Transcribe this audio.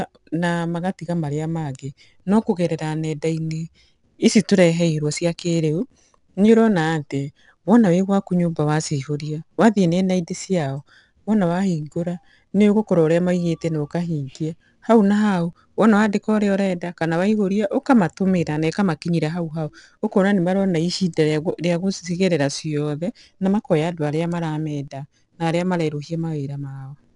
na magatiga marĩa mangĩ. No kũgerera nenda-inĩ ici tũreheirwo cia kĩrĩu, nĩ ũrona atĩ, wona wĩ gwaku nyũmba waciihũria, wathi nenda-inĩ ciao, wona wahingũra, nĩ ũgũkora ũrĩa maigĩte na ũkahingia. Hau na hau, wona wandĩka ũrĩa ũrenda, kana waihũria, ũkamatũmĩra na ĩkamakinyĩra hau hau. Ũkona nĩ marona ihinda rĩa gũcigerera ciothe, na makoya andũ arĩa maramenda na arĩa marerũhia mawĩra mao.